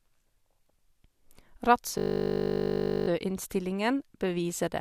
Rattsø-innstillingen beviser det.